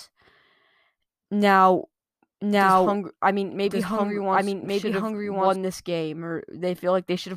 Now, does hunger? I mean, maybe Hungary wants should have won this game, or they feel like they should have